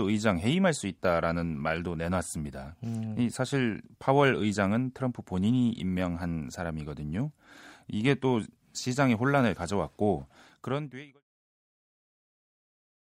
의장 해임할 수 있다라는 말도 내놨습니다. 음. 이 사실 파월 의장은 트럼프 본인이 임명한 사람이거든요. 이게 또 시장의 혼란을 가져왔고 그런 뒤에 이걸 좀 안정시키겠다고 대통령